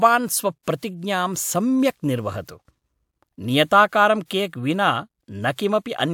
स्वप्रतिज्ञां सम्यक् निर्वहतु। नियताकारं केक् विना न किमपि